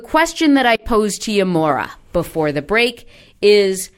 question that I posed to Yamora before the break is